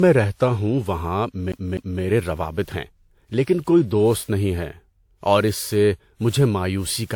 میں رہتا ہوں وہاں میرے روابط ہیں لیکن کوئی دوست نہیں ہے اور اس سے مجھے مایوسی